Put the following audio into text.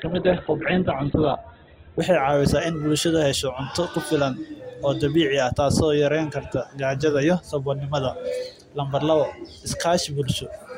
dartood waxeey yareyneysa